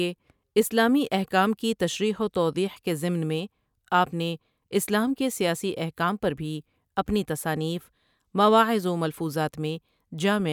اسلامی احکام کی تشریح و توضیح کے ضمن میں آپ نے اسلام کے سیاسی احکام پر بھی اپنی تصانیف ، مواعظ و ملفوظات میں جامع